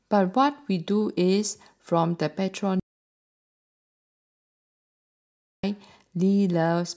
but what we know is from that patriarchal eyes Lee loves